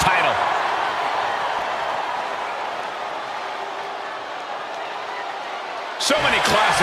title. So many classic